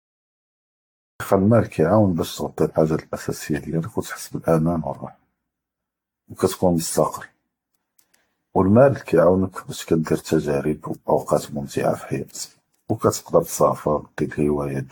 פאלחקיקה אלמאל כאי עאונ באש תכ’טי אלחאגאת אלאסאסיה דיאלך ו תחס באלאמאן ואלרחא ו כאתכון מסתקיר, ו אלמאל כאי עאונכ באש כאתדיר אלתג’ריב ואוקאת מומתעה פחיאתכ, ו כאתקד’ר תיסאפר ותדיר אלחוואיות